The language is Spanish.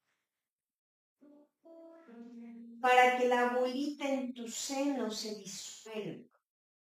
para que la bolita en tu seno se disuelva.